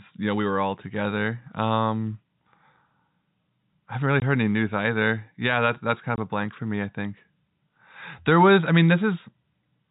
you know we were all together. Um, I haven't really heard any news either. Yeah, that's that's kind of a blank for me. I think there was. I mean, this is.